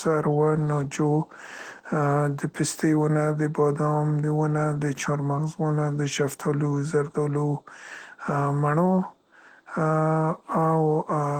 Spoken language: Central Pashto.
سروه، ناجو، ا، د پستې ونه، د بادام ونه د چارمغز ونه د شفتالو، زردالو، مڼو او، ا،